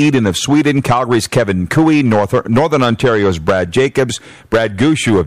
Edin of Sweden, Calgary's Kevin Koe, North- Northern Ontario's Brad Jacobs, Brad Gushue of